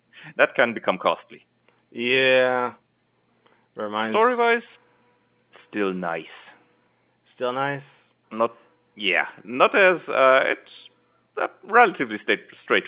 that can become costly. Yeah. Reminds... Story wise, still nice. Still nice. Not yeah. Not as uh, it's a relatively straight,